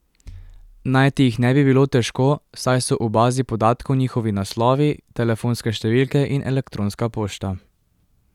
Najti jih ne bi bilo težko, saj so v bazi podatkov njihovi naslovi, telefonske številke in elektronska pošta.